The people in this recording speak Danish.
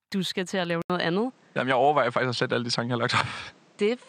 du skal til at lave noget andet. Jamen, jeg overvejer faktisk at sætte alle de sange, jeg har lagt op. Det